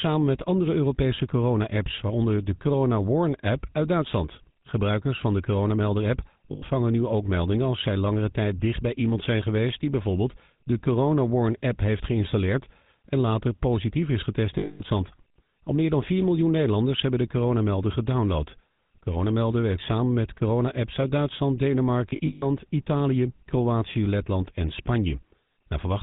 samen met andere Europese corona-apps, waaronder de Corona Warn-app uit Duitsland. Gebruikers van de Coronamelder-app ontvangen nu ook meldingen als zij langere tijd dicht bij iemand zijn geweest die bijvoorbeeld de Corona Warn-app heeft geïnstalleerd en later positief is getest Duitsland. Al meer dan 4 miljoen Nederlanders hebben de Coronamelder gedownload. Corona melden werkt samen met corona-apps uit Duitsland, Denemarken, Ierland, Italië, Kroatië, Letland en Spanje. Naar verwachting